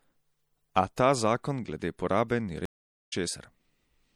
A ta zakon glede porabe ni ničesar.